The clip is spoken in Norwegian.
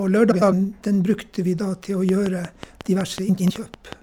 lørdagen, den brukte vi da til å gjøre diverse innkjøp.